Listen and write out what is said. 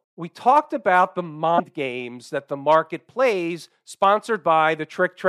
We talked about the mind games that the market plays, sponsored by the Trick,